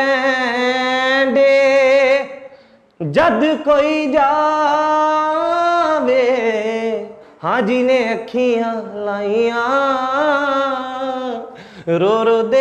ਪੈਂਡੇ ਜਦ ਕੋਈ ਜਾਵੇ ਹਾਜੀ ਨੇ ਅੱਖੀਆਂ ਲਾਈਆਂ ਰੋ ਰੋ